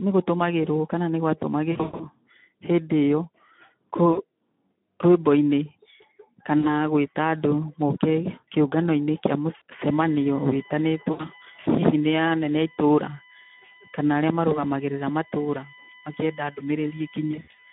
nĩ gũtũmagĩrwo kana nĩ gwatũmagĩrwo hĩndĩ ĩyo rwĩmbo-inĩ kana gwĩta andũ moke kĩũngano-inĩ kĩa mũcamanio wĩtanĩtwo hihi nĩ anene a itũra, kana arĩa marũgamagĩrĩra matũra makĩenda ndũmĩrĩri ĩkinye